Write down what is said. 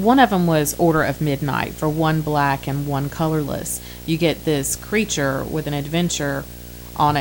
one of them was Order of Midnight for one black and one colorless. You get this creature with an adventure on